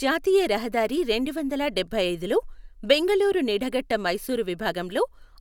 జాతీయ రహదారి రెండువందల డభైఐదులో బెంగళూరు నిడఘట్ట మైసూరు విభాగంలో